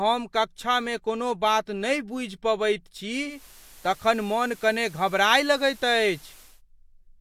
हम कक्षामे कोनो बात नहि बुझि पबैत छी तखन मन कने घबराय लगैत अछि।